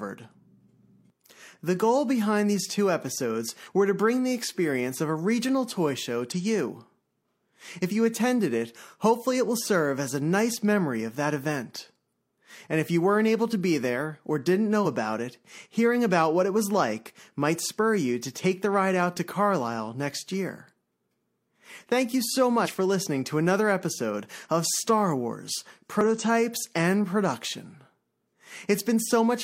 The goal behind these two episodes were to bring the experience of a regional toy show to you. If you attended it, hopefully it will serve as a nice memory of that event. And if you weren't able to be there or didn't know about it, hearing about what it was like might spur you to take the ride out to Carlisle next year. Thank you so much for listening to another episode of Star Wars Prototypes and Production. It's been so much